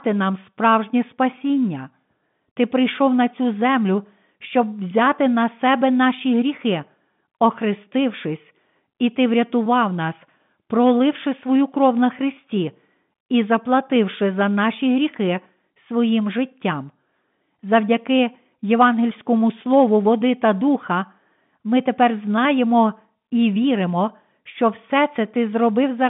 нам справжнє спасіння. Ти прийшов на цю землю, щоб взяти на себе наші гріхи охрестившись, і Ти врятував нас, проливши свою кров на Христі і заплативши за наші гріхи своїм життям. Завдяки євангельському слову, води та духа, ми тепер знаємо і віримо, що все це Ти зробив